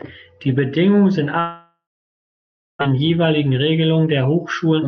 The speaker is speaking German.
Die Bedingungen sind den jeweiligen Regelungen der Hochschulen und